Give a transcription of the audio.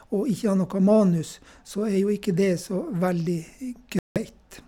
Og ikke ha noe manus, så er jo ikke det så veldig greit.